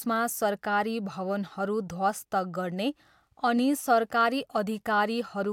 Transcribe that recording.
सरकारी भवनहरू ध्वस्त गर्ने अनि सरकारी अधिकारीहरूको